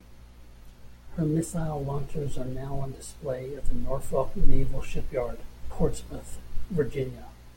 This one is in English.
Her missile launchers are now on display at the Norfolk Naval Shipyard, Portsmouth, Virginia.